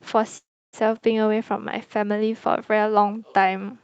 foresee myself think away from my family for a very long time